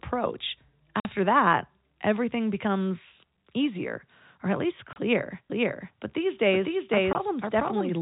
approach. After that, everything becomes easier, or at least clear. But these days, our problems definitely